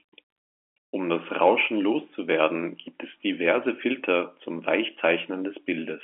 Um das Rauschen loszuwerden gibt es diverse Filter zum Weichzeichnen des Bildes.